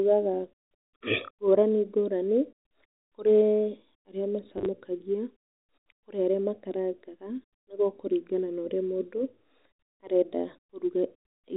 ngũrani ngũrani, kũrĩ arĩa macamũkagia kũrĩ arĩa makarangaga nĩgũkũringana na ũrĩa mũndũ arenda kũrũga